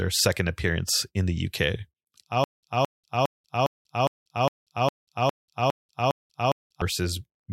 their second appearance in the UK. I'll versus